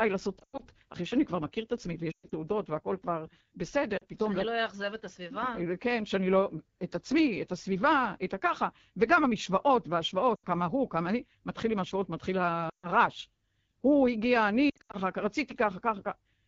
לעשות טעות, אחרי שאני כבר מכיר את עצמי ויש לי תעודות והכל כבר בסדר, פתאום... שאני לא אאכזב את הסביבה. כן, שאני לא... את עצמי, את הסביבה, את הככה. וגם המשוואות וההשוואות, כמה הוא, כמה אני, מתחיל עם השוואות, מתחיל הרעש. הוא הגיע, אני ככה, רציתי ככה, ככה, ככה.